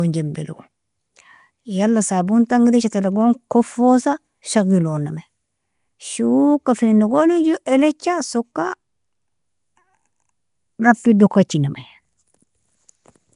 jenbealogo, yala sabuntanga idechatira gon kofosa, shagiloname. Shukafinogoni juu elecha soka raffido okkachiname.